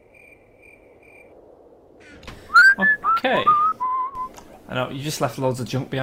Okay. I know, you just left loads of junk